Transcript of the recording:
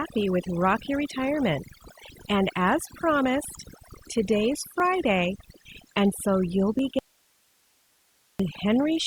with Rock Your Retirement. And as promised, today's Friday, and so you'll be getting to Henry